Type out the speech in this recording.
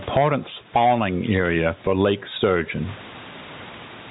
important spawning area for lake sturgeon.